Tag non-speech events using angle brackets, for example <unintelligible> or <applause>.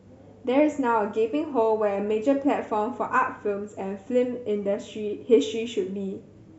there is now a gaping hole where a major platform for art films and <unintelligible> history he should should be